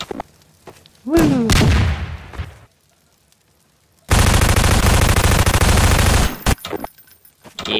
Woo!